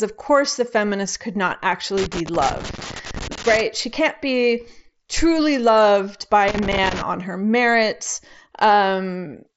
of course, the feminist could not actually be loved, right? She can't be truly loved by a man on her merits. Um,